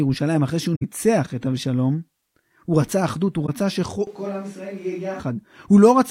לירושלים אחרי שהוא ניצח את אבשלום, הוא רצה אחדות, הוא רצה שכל עם ישראל יהיה יחד. הוא לא רצה